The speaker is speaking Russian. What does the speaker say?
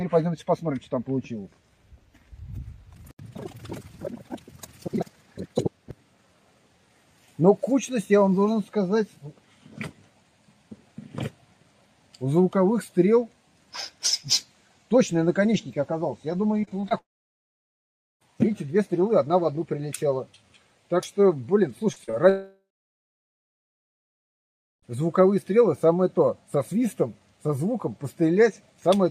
пойдемте посмотрим, что там получилось. Но ну, кучность, я вам должен сказать, у звуковых стрел точный наконечник оказался. Я думаю, их вот так Видите, две стрелы, одна в одну прилетела. Так что, блин, слушайте, ради Звуковые стрелы самое то. Со свистом, со звуком пострелять самое